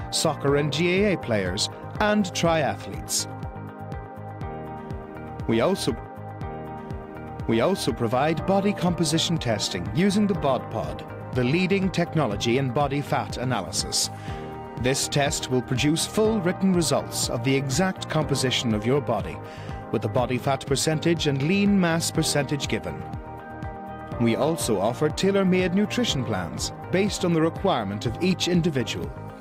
soccer and GAA players, and triathletes. We also provide body composition testing using the BodPod, the leading technology in body fat analysis. This test will produce full written results of the exact composition of your body, with the body fat percentage and lean mass percentage given. We also offer tailor-made nutrition plans based on the requirement of each individual